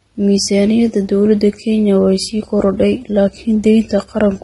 Miisaaniyadda dawladda Kenya way sii korodhay laakiin deynta qaranku